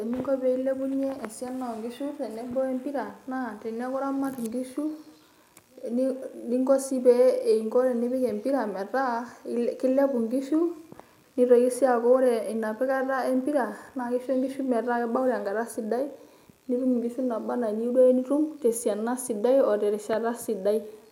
eninko pe ilepunye esiana onkishu tenebo empira, naa teneeku iramat inkishu, ninko si pee einko tenipik empira metaa, kilepu nkishu nitoki si aku ore inapikata empira na kiko nkishu metaa kebao tenkata sidai, nitum inkishu naba enaa niyieu duoke nitum tesiana sidai o terishata sidai.